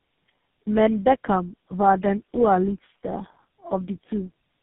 Men Beckham var den uærligste av de to.